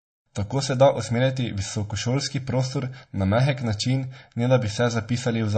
Tako se da usmerjati visokošolski prostor na mehek način, ne da bi vse zapisali v